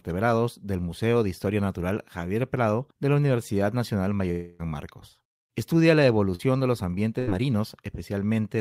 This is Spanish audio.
Vertebrados del Museo de Historia Natural Javier Prado de la Universidad Nacional Mayor San Marcos. Estudia la evolución de los ambientes marinos, especialmente